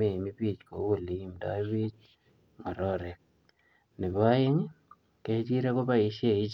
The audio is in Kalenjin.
akomeimipich kou oleimdo piich ngororek, nebo aeng ii kechirek koboisie